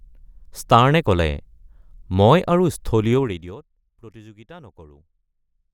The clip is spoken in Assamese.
ষ্টাৰ্নে ক’লে, "মই আৰু স্থলীয় ৰেডিঅ'ত প্ৰতিযোগিতা নকৰো।"